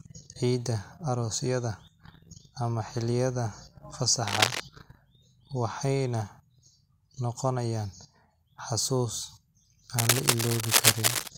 ciida ama xiliyaada arosaha waxee na noqonayin xasus an laga dodi karin,